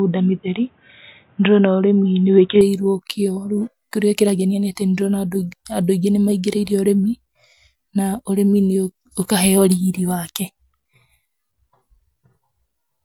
mĩgũnda mĩtheri. Nĩ ndĩrona ũrĩmi nĩ wĩkĩrĩirwo kĩo, rĩu, kĩrĩa kĩrangenia nĩ atĩ nĩ ndĩrona andũ andũ aingĩ nĩ maingĩrĩire ũrĩmi, na ũrĩmi nĩ ũkaheo riri wake.